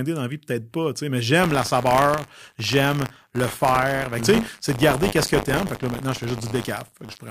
dans la vie? Peut-être pas, tu sais, mais j'aime la saveur, j'aime le faire. Fait mm-hmm. c'est de garder qu'est-ce que t'aimes. Fait que là, maintenant, je fais juste du décaf. Fait que je prends